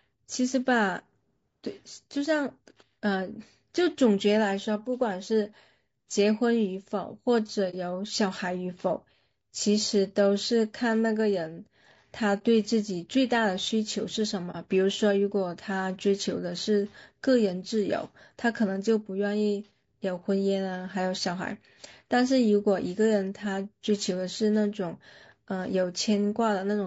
其实吧，对，就像，呃，就总结来说，不管是结婚与否，或者有小孩与否，其实都是看那个人他对自己最大的需求是什么。比如说，如果他追求的是个人自由，他可能就不愿意有婚姻啊，还有小孩。但是如果一个人他追求的是那种，呃，有牵挂的那种